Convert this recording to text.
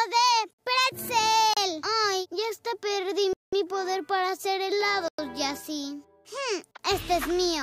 de pretzel. Ay, ya hasta perdí mi poder para hacer helados y así. Hmm, este es mío.